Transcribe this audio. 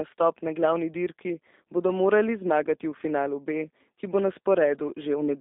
nastop na glavni dirki bodo morali zmagati v finalu B, ki bo na sporedu že v